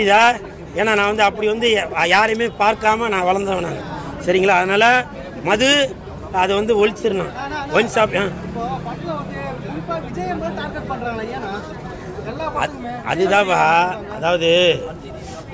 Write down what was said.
புரியுதா ஏன்னா நான் வந்து அப்படி வந்து யாரையுமே பார்க்காம நான் வளர்ந்தவன் நான் சரிங்களா அதனால் மது அதை வந்து ஒழிச்சிடணும் ஒயின் ஷாப் ஏன் அதுதான்ப்பா அதாவது